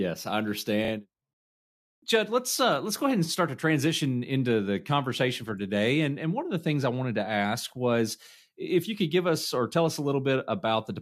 yes, I understand. Judd, let's uh, let's go ahead and start to transition into the conversation for today. And and one of the things I wanted to ask was, if you could give us or tell us a little bit about the